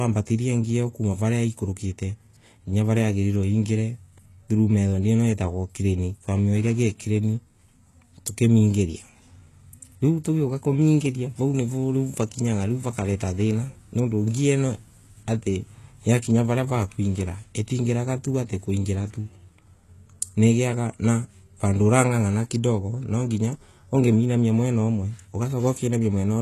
twambatithia n- gear iyo kuma varia ikurukite. nginya varia yagirirwe ingire. nu method i ino itagwo claim i. Twamiga uguo ikiclaim tukimingiria. Riu tugiuka kumingiria. vau nivo riu vakinyaga nu vakareta thina nondu gear ino ati ya kinya varia va kwingira. itingiraga ati kwingira tu. nigiaga na vandu. Urang’ang’ana kidogo nonginya ungiminamia mwera umwe ugacoka ukinamia mwena